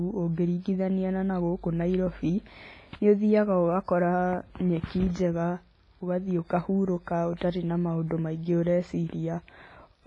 ũkĩringithania na nagũkũ Nairobi. Nĩ ũthiaga ũgakora nyeki njega, ũgathiĩ ũkahurũka ũtarĩ na maũndũ maingĩ ũreciria.